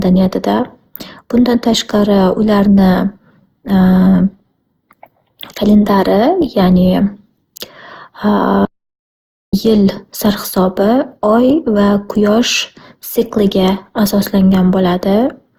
madaniyatida. Bundan tashqari ularning kalendari yil sarhisobi oy va quyosh sikliga asoslangan bo’ladi